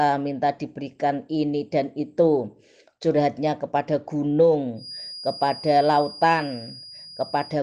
minta diberikan ini dan itu. Curhatnya kepada gunung, kepada lautan, kepada